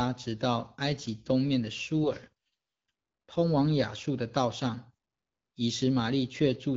直到埃及东面的舒尔，通往亚述的道上。以使玛丽却住